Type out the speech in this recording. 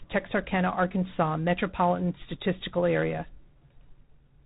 - Texarkana, Arkansas Metropolitan Statistical Area.